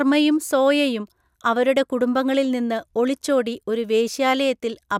പാർമയും സോയയും അവരുടെ കുടുംബങ്ങളിൽ നിന്ന് ഒളിച്ചോടി ഒരു വേശ്യാലയത്തിൽ